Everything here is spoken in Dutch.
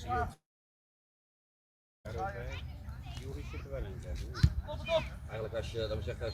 als je, laten we zeggen,